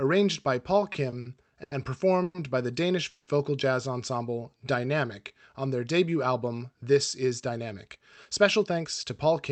arranged by Paul Kim, and performed by the Danish vocal jazz ensemble Dynamic on their debut album, This Is Dynamic. Special thanks to Paul